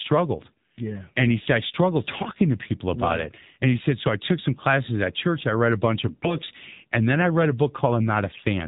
struggled. Yeah. And he said, I struggle talking to people about right. it. And he said, so I took some classes at church. I read a bunch of books. And then I read a book called I'm Not a Fan.